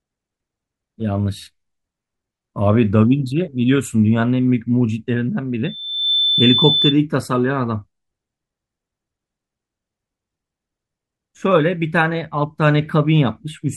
Yanlış. Abi Da Vinci biliyorsun dünyanın en büyük mucitlerinden biri. Helikopteri ilk tasarlayan adam. Şöyle bir tane alt tane kabin yapmış.